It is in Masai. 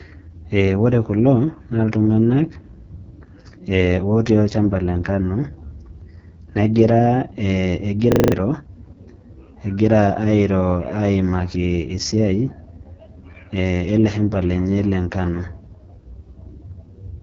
Ee ore kulo naa iltunganak ee otii olchamba le nkano negira ee negira airo egira aaimaki esiai ee ele shamba lenye lenkano.